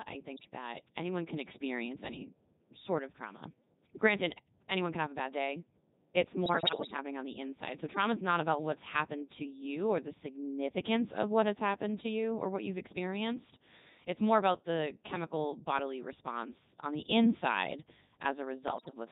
I think that anyone can experience any sort of trauma. Granted, anyone can have a bad day it's more about what's happening on the inside. So trauma is not about what's happened to you or the significance of what has happened to you or what you've experienced. It's more about the chemical bodily response on the inside as a result of what's